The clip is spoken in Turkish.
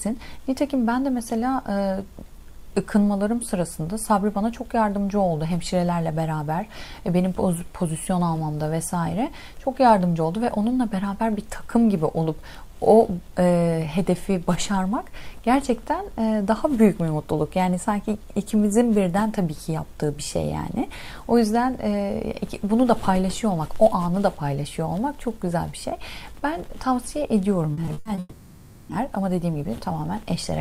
Nitekim ben de mesela e, ıkınmalarım sırasında Sabri bana çok yardımcı oldu. Hemşirelerle beraber e, benim pozisyon almamda vesaire çok yardımcı oldu ve onunla beraber bir takım gibi olup o e, hedefi başarmak gerçekten e, daha büyük bir mutluluk. Yani sanki ikimizin birden tabii ki yaptığı bir şey yani. O yüzden e, bunu da paylaşıyor olmak, o anı da paylaşıyor olmak çok güzel bir şey. Ben tavsiye ediyorum yani bence ama dediğim gibi tamamen eşlere